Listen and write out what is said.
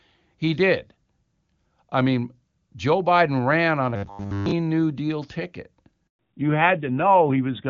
He did. I mean, Joe Biden ran on a Green New Deal ticket. You had to know he was going